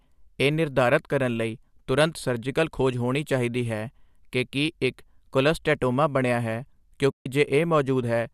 ਇਹ ਨਿਰਧਾਰਤ ਕਰਨ ਲਈ ਤੁਰੰਤ ਸਰਜੀਕਲ ਖੋਜ ਹੋਣੀ ਚਾਹੀਦੀ ਹੈ ਕਿ ਕੀ ਇੱਕ ਕੋਲਸਟੈਟੋਮਾ ਬਣਿਆ ਹੈ ਕਿਉਂਕਿ ਜੇ ਇਹ ਮੌਜੂਦ ਹੈ